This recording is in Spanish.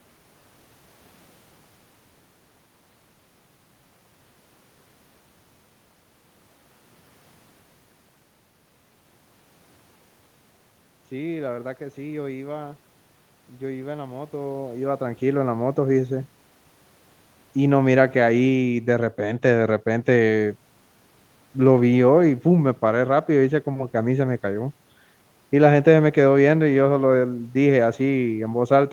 Sí, la verdad que sí, yo iba, yo iba en la moto, iba tranquilo en la moto, fíjese. Y no mira que ahí de repente, de repente lo vi yo y pum, me paré rápido, hice como que a mí se me cayó. Y la gente se me quedó viendo y yo solo dije así en voz alta,